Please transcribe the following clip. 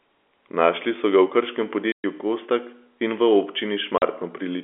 Našli so ga v krškem podjetju Kostak in v občini Šmartno pri